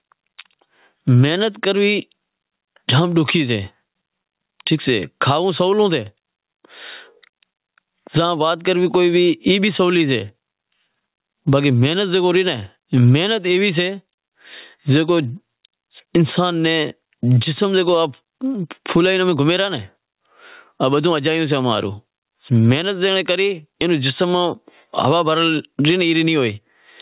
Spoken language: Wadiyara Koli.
محنت کرنڑی ڈوکھی سے، کھائنڑ سولو سے، وات کرنڑ بھی سولی سے، محنت ایوی سے کہ انسان ماناں زکے محنت کری اہئے